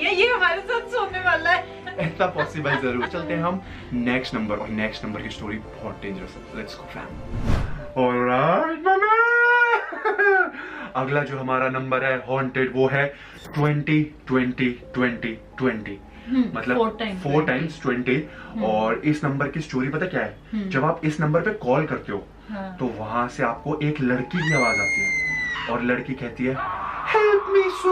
है ये हमारे साथ सोने वाला है ऐसा पॉसिबल जरूर चलते हैं हम नेक्स्ट नंबर और नेक्स्ट नंबर की स्टोरी बहुत डेंजरस है let's go fam alright mummy अगला जो हमारा नंबर है हॉन्टेड वो है ट्वेंटी ट्वेंटी ट्वेंटी ट्वेंटी मतलब फोर टाइम्स ट्वेंटी और इस नंबर की स्टोरी पता क्या है हम्म। जब आप इस नंबर पे कॉल करते हो हाँ. तो वहां से आपको एक लड़की की आवाज आती है और लड़की कहती है हेल्प मी